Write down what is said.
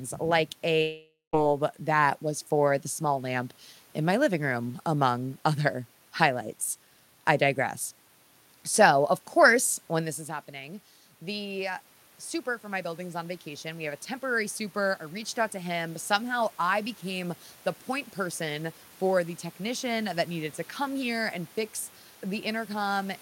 like a bulb that was for the small lamp in my living room, among other highlights. I digress. So, of course, when this is happening, the super for my building is on vacation. We have a temporary super. I reached out to him. Somehow I became the point person for the technician that needed to come here and fix the intercom